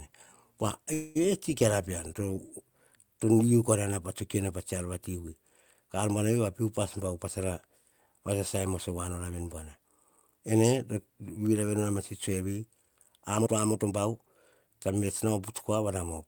po wa tsi kiara pean to yiu kora na tso kiu pa tsiar va ti vi, ka ar bua na vi va pe upas bau pats na ra sasai moso wa no ra veri bua ne ene to vira vira nu pa ma tsue vi. A moto, amoto bau tsan vets nom puts kua va ram op,